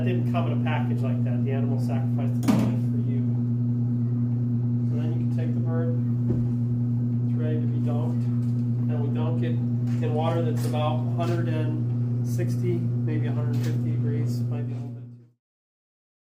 didn't come in a package like that. The animal sacrificed its life for you. So then you can take the bird, it's ready to be dumped, and we dunk it in water that's about 160, maybe 150 degrees, might be a little bit too